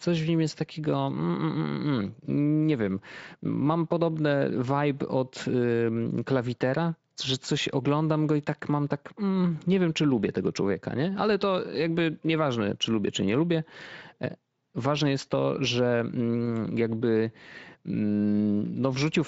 coś w nim jest takiego mm, mm, mm, mm nie wiem. Mam podobne podobne vibe od klawitera, że coś oglądam go i tak mam tak, mm, nie wiem czy lubię tego człowieka, nie? Ale to jakby nieważne, czy lubię, czy nie lubię. E, ważne jest to, że mm, jakby mm, no wrzucił